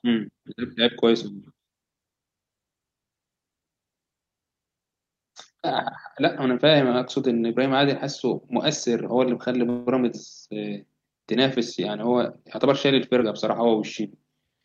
مم. لعيب لعيب كويس آه، لا انا فاهم انا اقصد ان ابراهيم عادل حاسه مؤثر هو اللي مخلي بيراميدز آه، تنافس يعني هو يعتبر شايل الفرقه بصراحه هو والشيبي